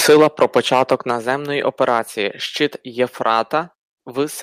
про початок наземної операції «Щит Євфрата» в